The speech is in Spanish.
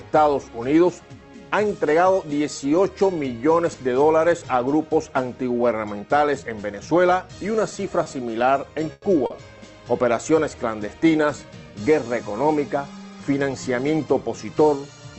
Estados Unidos ha entregado 18 millones de dólares a grupos antigubernamentales en Venezuela y una cifra similar en Cuba. Operaciones clandestinas, guerra económica, financiamiento opositor,